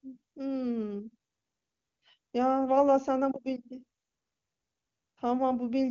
Hmm. Ya valla senden bu bilgi tamam bu